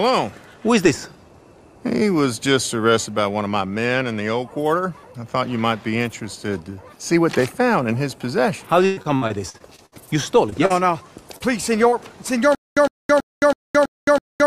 alone. Who is this? He was just arrested by one of my men in the old quarter. I thought you might be interested to see what they found in his possession. How did you come by this? You stole it, yes? No, no. Please, Senor, Senor name,